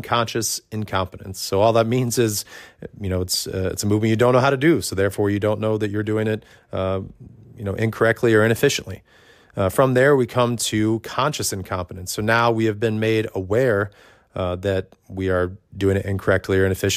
unconscious incompetence. So all that means is, you know, it's uh, it's a movement you don't know how to do. So therefore, you don't know that you're doing it, uh, you know, incorrectly or inefficiently. Uh, from there, we come to conscious incompetence. So now we have been made aware uh, that we are doing it incorrectly or inefficiently,